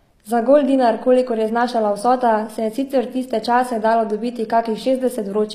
Za goldinar, kolikor je znašala vsota, se je sicer tiste čase dalo dobiti kakih šestdeset vročih